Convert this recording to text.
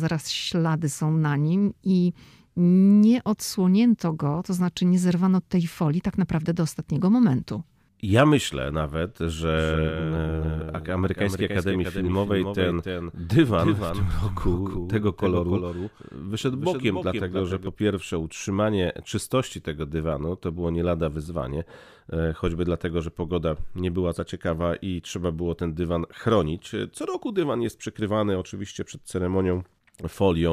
zaraz ślady są na nim i nie odsłonięto go, to znaczy nie zerwano tej folii tak naprawdę do ostatniego momentu. Ja myślę nawet, że e, Amerykańskiej Akademii Filmowej ten dywan w tym roku tego koloru wyszedł bokiem, dlatego że po pierwsze utrzymanie czystości tego dywanu to było nie lada wyzwanie, e, choćby dlatego, że pogoda nie była za ciekawa i trzeba było ten dywan chronić. Co roku dywan jest przykrywany oczywiście przed ceremonią folią,